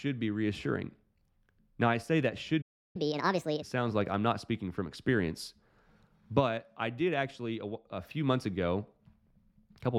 should be reassuring. Now, I say that should be, and obviously it sounds like I'm not speaking from experience, but I did actually a, a few months ago, a couple